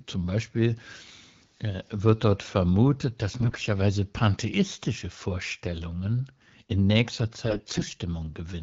zum Beispiel äh, wird dort vermutet, dass möglicherweise pantheistische Vorstellungen in nächster Zeit Zustimmung gewinnen